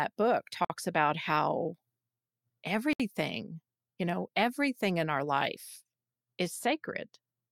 that book talks about how everything, you know, everything in our life is sacred